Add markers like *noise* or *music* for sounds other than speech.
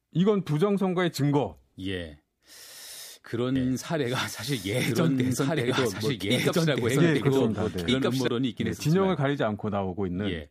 이건 부정선거의 증거. 예. 그런 사례가 *laughs* 사실 예전 대선 때도 뭐 K 값이라고 네, 해가지고 네, 네. 그런 음모론이 있긴 네, 했었지만 진영을 가리지 않고 나오고 있는 예.